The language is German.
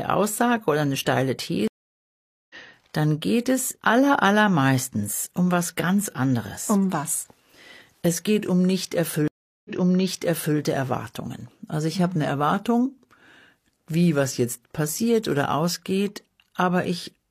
Aussage oder eine steile These, dann geht es aller allermeistens um was ganz anderes. Um was? Es geht um nicht erfüllte Erwartungen. Also ich habe eine Erwartung, wie was jetzt passiert oder ausgeht, aber ich